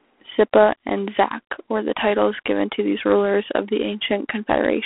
"Zipa" and "zaque" were the titles given to these rulers of the ancient confederation.